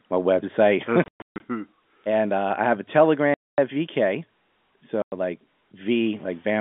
My website, and uh, I have a Telegram. have VK, so like V like